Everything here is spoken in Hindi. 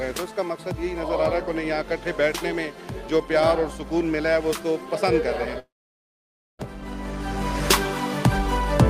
हैं तो इसका मकसद यही नज़र आ रहा है कि उन्हें यहाँ इकट्ठे बैठने में जो प्यार और सुकून मिला है वो उसको पसंद कर रहे हैं